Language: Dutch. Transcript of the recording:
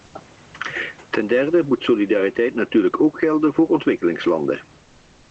Ten derde moet solidariteit natuurlijk ook gelden voor ontwikkelingslanden.